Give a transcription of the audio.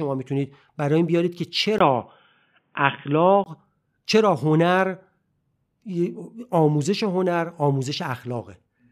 شما میتونید برای این بیارید که چرا اخلاق چرا هنر آموزش هنر آموزش اخلاقه